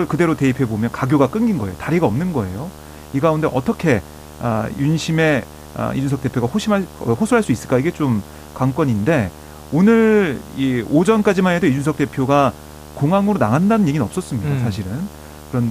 그대로 대입해 보면 가교가 끊긴 거예요. 다리가 없는 거예요. 이 가운데 어떻게 아, 윤심에 아, 이준석 대표가 호심할, 호소할 수 있을까 이게 좀 관건인데 오늘 이 오전까지만 해도 이준석 대표가 공항으로 나간다는 얘기는 없었습니다. 음. 사실은.